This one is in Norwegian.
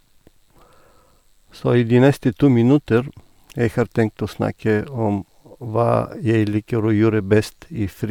Så i de neste to minutter, jeg har tenkt å snakke om hva jeg liker å gjøre best i